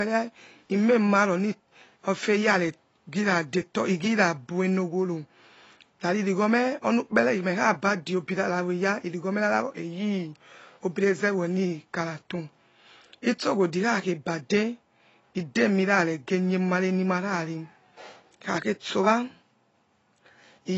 rere imemaroneferera rara giradetor igira buenoghoro rari iroghome onukpare mekhabedie ebirarowoya irighome rarawo eyi obirarawo eze wenikara tu itso ghode ikhakhebade idemi raredemare nirare ikhakheso wa